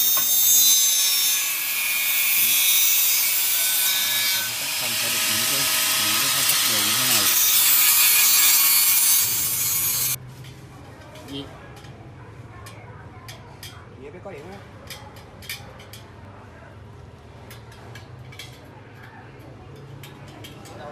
khi cắt xong sẽ được những cái những cái cắt như thế này gì gì biết có điểm á